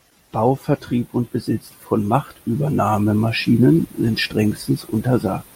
Bau, Vertrieb und Besitz von Machtübernahmemaschinen sind strengstens untersagt.